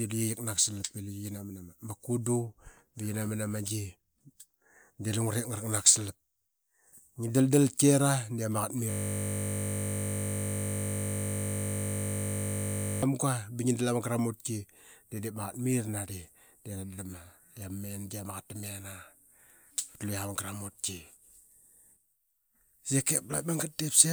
de luye qaknak salap luye. Qanamana ma kundu ba ma gi de lungre ngaraknak salap. Ngi daldalki era de ama qaqet mai dam gua ba ngi dal ama gramutki de dip qaqet mai ra narli de ratdarlam aa i ama mengia i ama qaqet tamen. Da luya ma gramutki siki ip lep magat